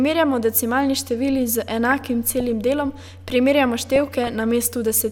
primerjamo decimalni števili z enakim celim delom, primerjamo števke na mestu